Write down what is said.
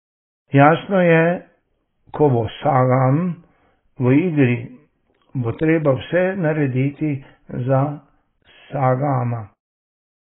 Jasno je, ko bo Sagan v igri, bo treba vse narediti za Sagana.